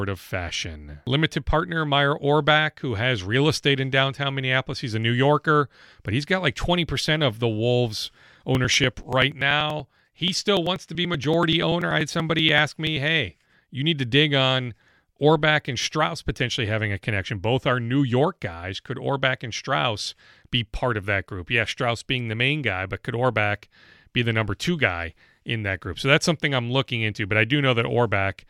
of fashion. Limited partner Meyer Orbach, who has real estate in downtown Minneapolis, he's a New Yorker, but he's got like 20% of the Wolves ownership right now. He still wants to be majority owner. I had somebody ask me, hey, you need to dig on Orbach and Strauss potentially having a connection. Both are New York guys. Could Orbach and Strauss be part of that group? Yeah, Strauss being the main guy, but could Orbach be the number two guy in that group? So that's something I'm looking into. But I do know that Orbach